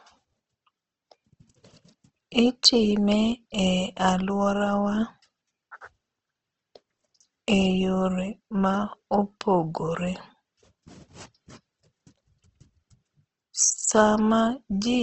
Itime e aluora wa e yore ma opogore. Sama ji